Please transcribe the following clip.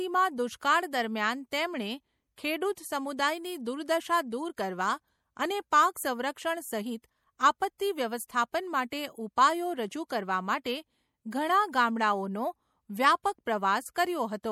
દુષ્કાળ દરમિયાન તેમણે ખેડૂત સમુદાયની દુર્દશા દૂર કરવા અને પાક સંરક્ષણ સહિત આપત્તિ વ્યવસ્થાપન માટે ઉપાયો રજૂ કરવા માટે ઘણા ગામડાઓનો વ્યાપક પ્રવાસ કર્યો હતો.